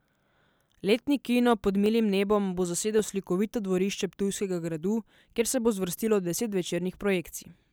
Letni kino pod milim nebom bo zasedel slikovito dvorišče ptujskega gradu, kjer se bo zvrstilo deset večernih projekcij.